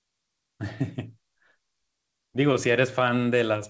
Digo, si eres fan de las